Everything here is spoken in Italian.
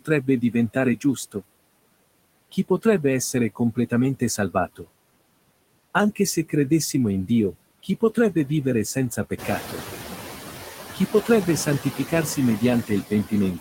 potrebbe diventare giusto? Chi potrebbe essere completamente salvato? Anche se credessimo in Dio, chi potrebbe vivere senza peccato? Chi potrebbe santificarsi mediante il pentimento?